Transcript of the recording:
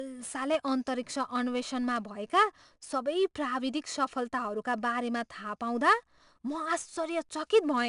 हालसालै अन्तरिक्ष अन्वेषणमा भएका सबै प्राविधिक सफलताहरूका बारेमा थाहा पाउँदा म आश्चर्यचकित भएँ।